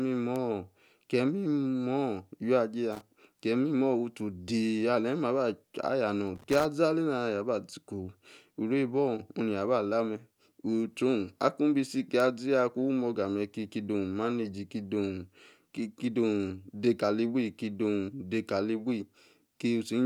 imimoh, carey imimoh, wia, aji ja, kie imimoh utie, odeey, aleyi, imimoh aya nor aki, azi alena-ya ya-zi ko-hui uru-ebe orr, onu-neyi aba lah mem utie-oh, aku, bi si, akia aziya, wu, monga ame ki dom managie, kidom, dey kali ibw, ki iwi-utie iyie,